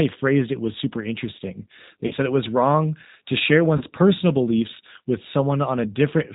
they phrased it was super interesting. They said it was wrong to share one's personal beliefs with someone on a different